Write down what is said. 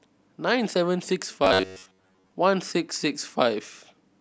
nine seven six five one six six five